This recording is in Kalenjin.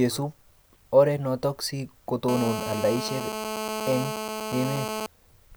kesup oret notok si ketonon aldaishet eng' emet